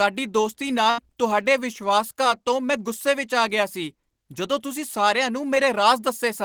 ਸਾਡੀ ਦੋਸਤੀ ਨਾਲ ਤੁਹਾਡੇ ਵਿਸ਼ਵਾਸਘਾਤ ਤੋਂ ਮੈਂ ਗੁੱਸੇ ਵਿੱਚ ਆ ਗਿਆ ਸੀ, ਜਦੋਂ ਤੁਸੀਂ ਸਾਰਿਆਂ ਨੂੰ ਮੇਰੇ ਰਾਜ਼ ਦੱਸੇ